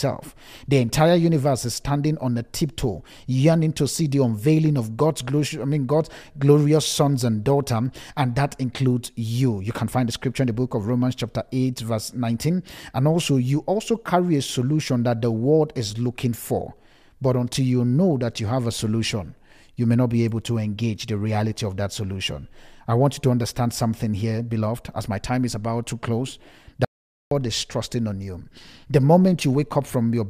yourself. The entire universe is standing on a tiptoe, yearning to see the unveiling of God's glorious, I mean God's glorious sons and daughter, and that includes you. You can find the scripture in the book of Romans chapter 8 verse 19, and also you also carry a solution that the world is looking for. But until you know that you have a solution, you may not be able to engage the reality of that solution. I want you to understand something here, beloved, as my time is about to close, God is trusting on you. The moment you wake up from your